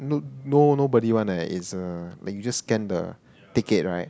look no nobody [one] eh is a they just scan the ticket right